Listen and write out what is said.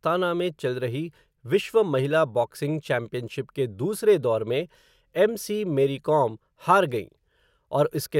Astana में चल रही विश्व महिला बॉक्सिंग चैम्पियनशिप के दूसरे दौर में, एमसी मेरी कॉम हार गईं, और इसके